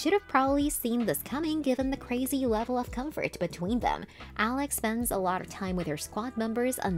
should have probably seen this coming given the crazy level of comfort between them. Alex spends a lot of time with her squad members and